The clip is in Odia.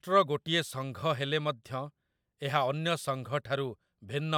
ଗୋଟିଏ ସଂଘ ହେଲେ ମଧ୍ୟ ଏହା ଅନ୍ୟ ସଂଘଠାରୁ ଭିନ୍ନ